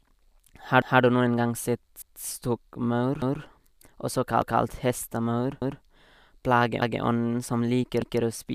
Har du noen gang sett stokkmaur, også kalt hestemaur, plageånden som liker å